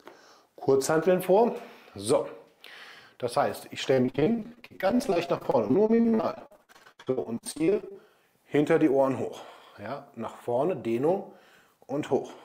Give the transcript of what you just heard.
Kurzhanteln vor. So, das heißt, ich stelle mich hin, gehe ganz leicht nach vorne, nur minimal. So, und ziehe hinter die Ohren hoch. Ja, nach vorne, Dehnung und hoch.